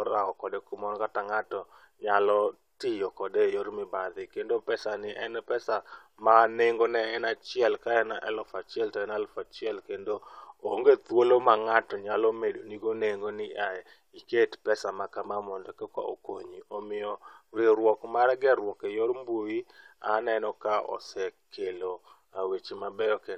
raw kode kumoro kata ng'ato nyalo tiyo kode e yor mibadhi kendo pesani en [c]pesa ma nengone en achiel kaen aluf achiel toen aluf achiel kendo onge thuolo ma ng'ato nyalo medoni go nengo ni aa, iket pesa makama mondo koka okonyo. Omiyo riwrouok mar gerruok eyor mbui aneno ka osekelo weche maber